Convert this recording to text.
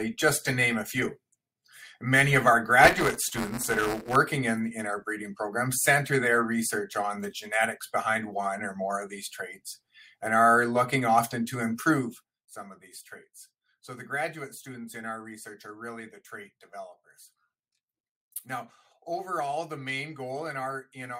just to name a few many of our graduate students that are working in, in our breeding program center their research on the genetics behind one or more of these traits and are looking often to improve some of these traits. So the graduate students in our research are really the trait developers. Now, overall, the main goal in our in